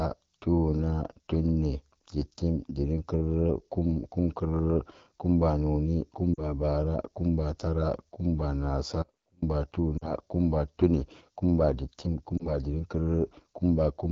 tuna, tunin, dittim, dittimkerere, kum kumkerere, kumba noni, kumba bara, kumba tara, kumba nasa, kumbe tuna, kumba tunin, kumba dittim, kumba dittimkerere, kumba kum,